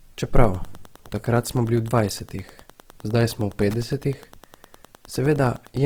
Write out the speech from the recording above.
Čeprav, takrat smo bili v dvajsetih, zdaj smo v petdesetih, seveda